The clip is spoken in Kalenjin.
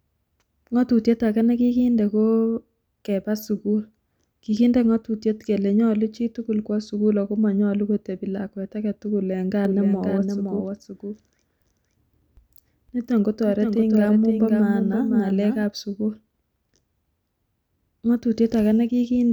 ng'otutiet nekikinde ko kebaa sukul, kikinde ng'otutiet kelee nyolu chitukul kwoo sukul ak ko monyolu kotebi lakwet aketukul nemowo sukul, niton kotoretech ng'amun bo maana ng'alekab sukul, ng'otutiet akee nekikinde